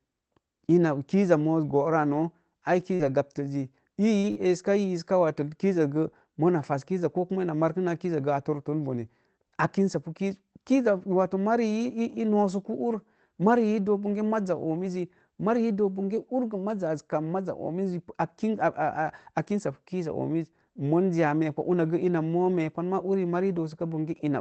ina kiiza mooz bo'rə ano ai ki izza gaptəzi ii i eska zi yiiska bonge kizza as gə kiiza gaptəzzi mona fas kiiza as gə ko kuma ina marku na kiiza as gə a torukton bone akinsapit. Kiiz mariyi i noosuku ur mariyi i dook bonge ur mazza oomisa akinsapu kiiza oomiz monzi a weekpama unagə mariyi i doosəka bonge ina